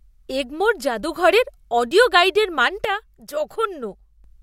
এগমোর জাদুঘরের অডিও গাইডের মানটা জঘন্য।